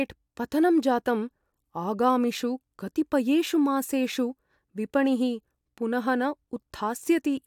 पतनं जातम्, आगामिषु कतिपयेषु मासेषु विपणिः पुनः न उत्थास्यति